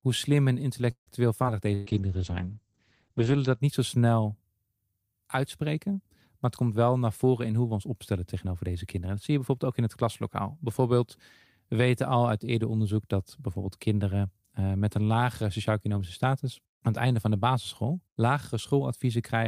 hoe slim en intellectueel vaardig deze kinderen zijn. We zullen dat niet zo snel uitspreken, maar het komt wel naar voren in hoe we ons opstellen tegenover deze kinderen. Dat zie je bijvoorbeeld ook in het klaslokaal. Bijvoorbeeld, we weten al uit eerder onderzoek dat bijvoorbeeld kinderen eh, met een lagere sociaal-economische status aan het einde van de basisschool lagere schooladviezen krijgen